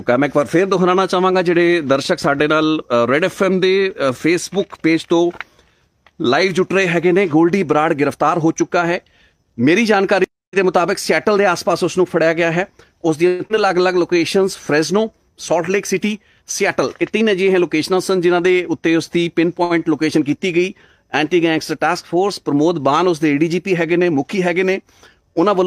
ਚੁੱਕਾ ਮੈਂ ਇੱਕ ਵਾਰ ਫੇਰ ਦੁਹਰਾਣਾ ਚਾਹਾਂਗਾ ਜਿਹੜੇ ਦਰਸ਼ਕ ਸਾਡੇ ਨਾਲ ਰੈਡ ਐਫ ਐਮ ਦੇ ਫੇਸਬੁੱਕ ਪੇਜ ਤੋਂ ਲਾਈਵ ਜੁਟ ਰਹੇ ਹੈਗੇ ਨੇ ਗੋਲਡੀ ਬਰਾੜ ਗ੍ਰਿਫਤਾਰ ਹੋ ਚੁੱਕਾ ਹੈ ਮੇਰੀ ਜਾਣਕਾਰੀ ਦੇ ਮੁਤਾਬਕ ਸੈਟਲ ਦੇ ਆਸ-ਪਾਸ ਉਸ ਨੂੰ ਫੜਿਆ ਗਿਆ ਹੈ ਉਸ ਦੀਆਂ ਅਲੱਗ-ਅਲੱਗ locations Fresno Salt Lake City Seattle ਇਹ ਤਿੰਨ ਅਜਿਹੀਆਂ ਲੋਕੇਸ਼ਨਾਂ ਸਨ ਜਿਨ੍ਹਾਂ ਦੇ ਉੱਤੇ ਉਸ ਦੀ ਪਿਨ ਪੁਆਇੰਟ ਲੋਕੇਸ਼ਨ ਕੀਤੀ ਗਈ anti gangster task force Pramod Ban ਉਸ ਦੇ ਏਡੀਜੀਪੀ ਹੈਗੇ ਨੇ ਮੁਖੀ ਹੈਗੇ ਨੇ ਉਹਨਾਂ ਵੱਲੋਂ